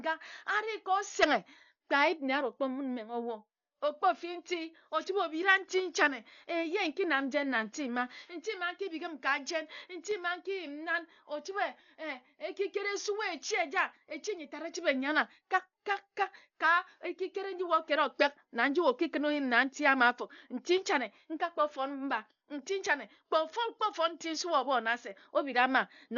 nga a ri ka osenghe. Kpe ayip nne a ro kpo menghe o wo o kpo fi nti o chəbhe o bhira nti nchane e yei n ki nam jen na nti mma n ki yim nan o chəbhe ee ekikere e sure ka echi eja. Echi nji tat e chebhe e nyana wa. Eki kere e e sue echi eja. Echi nji tat e chəbhe e nyana wa kak kak ka ekikere nji we o kera o kpek na nji we okiki kən o yim na nti ama afo. Nti nchane n kpo fon mba. Nti nchane kpe o kpo fon nti nsue wa obho nna se o bhira mma